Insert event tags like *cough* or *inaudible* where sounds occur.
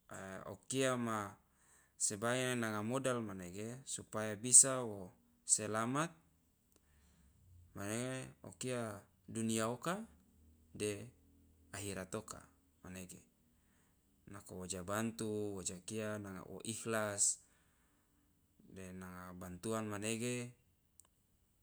*hesitation* o kia ma sebaya nanga modal manege supaya bisa wo selamat manege o kia dunia oka de akhirat oka manege, nako wo ja bantu wo ja kia nanga wo ikhlas de nanga bantuan manege